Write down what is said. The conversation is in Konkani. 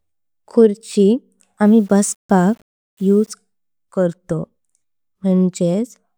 खुर्ची आम्ही बसपाक उपयोग करतो म्हणजेच।